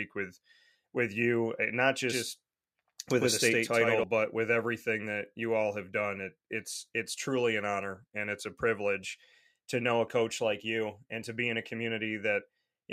with with you, eh, not just with a state title, but with everything that you all have done, it, it's it's truly an honor and it's a privilege to know a coach like you and to be in a community that you